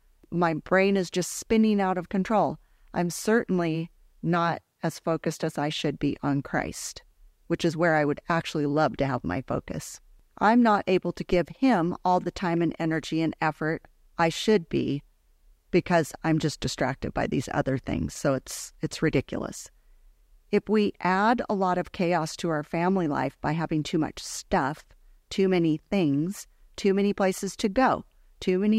my brain is just spinning out of control. I'm certainly not as focused as I should be on Christ, which is where I would actually love to have my focus. I'm not able to give him all the time and energy and effort I should be because I'm just distracted by these other things. So it's it's ridiculous. If we add a lot of chaos to our family life by having too much stuff, too many things, too many places to go, too many